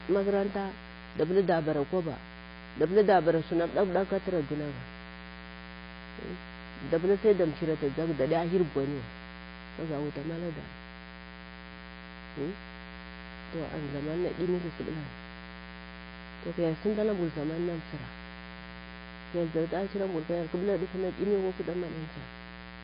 makaranta da bara kwaba kuhini da bara suna dak ɗak da duna da pila sai da thirata zaga da hir bwani wa kaga wata lada mari toh an zaman na ɗimi ƙa siɓulani to ka hyel sintalambru sauki zaman na msira ka hyel thaktu ashiramburu ka hyel ƙalɓula suna dimi akwa kuta maɗan char